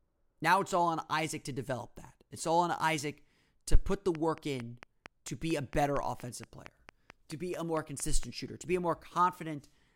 Now it's all on Isaac to develop that. It's all on Isaac to put the work in to be a better offensive player, to be a more consistent shooter, to be a more confident